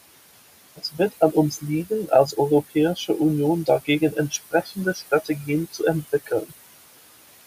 Es wird an uns liegen, als Europäische Union dagegen entsprechende Strategien zu entwickeln.